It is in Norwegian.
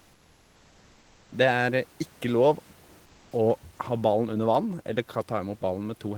Det er ikke lov å ha ballen under vann eller ka ta imot ballen med to